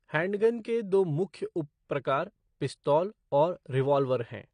Handgun के दो मुख्य उप प्रकार पिस्तौल और रिवॉल्वर हैं।